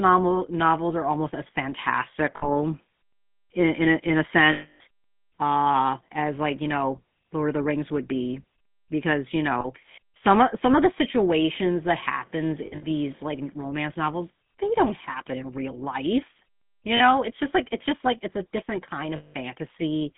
novel novels are almost as fantastical in in a, in a sense uh as like, you know, Lord of the Rings would be because, you know, some of some of the situations that happens in these like romance novels, they don't happen in real life you know, it's just like it's just like it's a different kind of fantasy